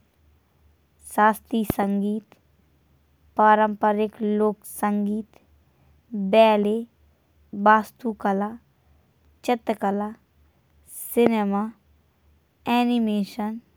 शास्त्रीय संगीत पारंपरिक लोक संगीत। बैले वास्तु कला चित्रकला सिनेमा एनीमेशन